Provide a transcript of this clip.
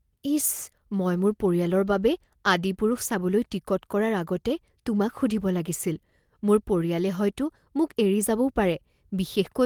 ইচ! মই মোৰ পৰিয়ালৰ বাবে 'আদিপুৰুষ' চাবলৈ টিকট কৰাৰ আগতে তোমাক সুধিব লাগিছিল। মোৰ পৰিয়ালে হয়তো মোক এৰি যাবও পাৰে, বিশেষকৈ